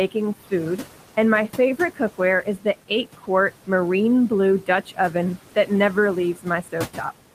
making food, and my favorite cookware is the 8 quart marine blue Dutch oven that never leaves my stovetop.